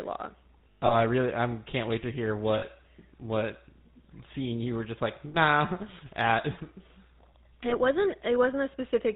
law. Oh, I really I can't wait to hear what what scene you were just like, "Nah," at. It wasn't it wasn't a specific